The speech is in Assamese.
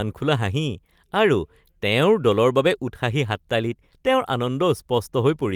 প্ৰাণখোলা হাঁহি আৰু তেওঁৰ দলৰ বাবে উৎসাহী হাততালিত তেওঁৰ আনন্দ স্পষ্ট হৈ